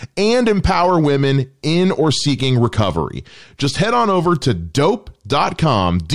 and empower women in or seeking recovery. Just head on over to doughp.com, D